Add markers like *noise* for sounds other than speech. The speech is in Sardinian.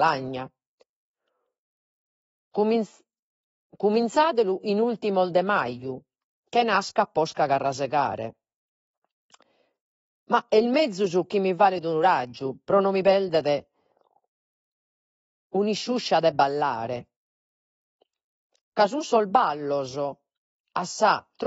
lagna. *hesitation* Cominzadelu in ultimos de maju che nascat posca carrasegare, ma est mezus chi mi falet unu raju pro no mi perdere una *unintelligible* de ballare ca sun sos ballos a sa